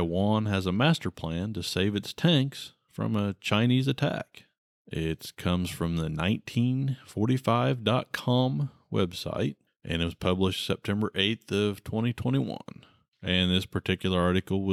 Taiwan has a master plan to save its tanks from a Chinese attack. It comes from the 1945.com website and it was published September 8th of 2021. And this particular article was